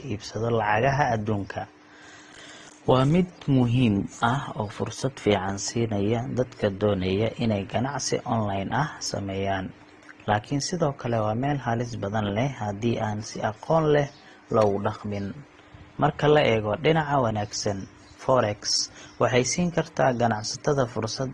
iibsado lacagaha adduunka. Waa mid muhiim ah oo fursad fiican siinaya dadka doonaya inay ganacsi online ah sameeyaan, laakiin sidoo kale waa meel halis badan leh haddii aan si aqoon leh loogu dhaqmin. Marka laga eego dhinaca wanaagsan, Forex waxay siin kartaa ganacsatada fursad